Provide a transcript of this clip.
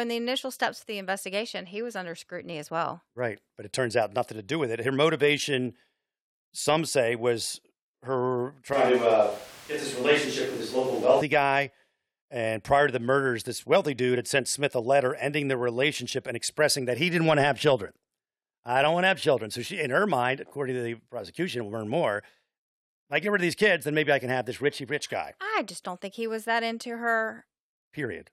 in the initial steps of the investigation, he was under scrutiny as well. Right, but it turns out nothing to do with it. Her motivation, some say, was her trying to. Uh, Get this relationship with this local wealthy guy. And prior to the murders, this wealthy dude had sent Smith a letter ending their relationship and expressing that he didn't want to have children. I don't want to have children. So she, in her mind, according to the prosecution, will learn more. If I get rid of these kids, then maybe I can have this richy rich guy. I just don't think he was that into her. Period.